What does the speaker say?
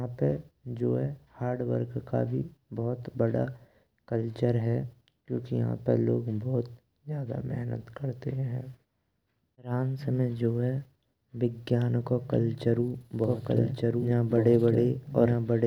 पे hard work का भी बहुत कल्चर है चूंकि यहां के लोग बहुत ज्यादा मेहनत करते हैं। फ़्रांस में जो है विज्ञान को कल्चर बहुत है नज बीडी बडी और